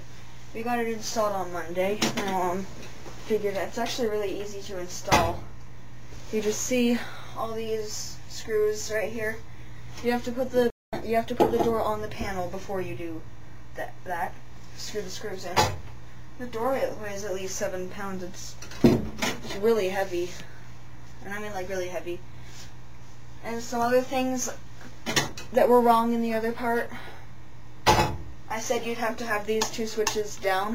We got it installed on Monday, um, figured it's actually really easy to install. You just see all these screws right here. You have to put the pan you have to put the door on the panel before you do that. that. Screw the screws in. The door weighs at least seven pounds. It's really heavy. And I mean like really heavy. And some other things that were wrong in the other part. I said you'd have to have these two switches down.